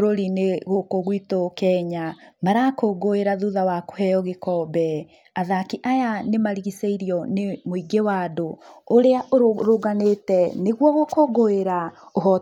bũrũri-inĩ gũkũ gwitũ Kenya marakũngũĩra thutha wa kũhenyo gĩkombe. Athaki aya nĩ marigicĩirio nĩ mũingĩ wa andũ ũrĩa ũrũrũnganĩte nĩguo gũkũngũĩra